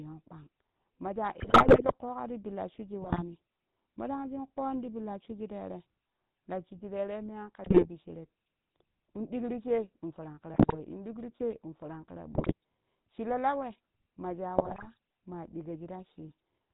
ɗiyon kpang majaa illa shaji ƙoƙa tu bi la shwiji waani modang shun koon tu bu la shwiji tere la shwiji terei mo an kojiyo bi shereb in dikru she in firan kira ɓooi in ɗikru she in foran ƙura ɓooi shi la la we majaa waraa maa ɗikoji ta shii